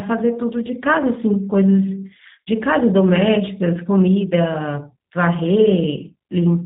fazer tudo de casa, assim, coisas de casa, domésticas, comida, varrer,